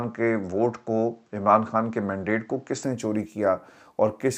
के वोट को इमरान खान के मैंडेट को किसने चोरी किया और किस